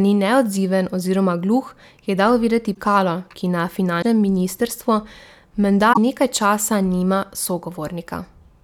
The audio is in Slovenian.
ni neodziven oziroma gluh, je dal vedeti Pikalu, ki na finančnem ministrstvu menda že nekaj časa nima sogovornika.